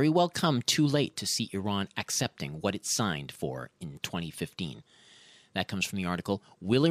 well come too late to see Iran accepting what it signed for in 2015. That comes from the article Will